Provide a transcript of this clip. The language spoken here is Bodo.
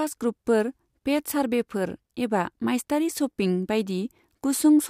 ग्रुपफोर, पेद सार्भेफोर एबा माइस्टारि शप्पिं बायदि गुसुं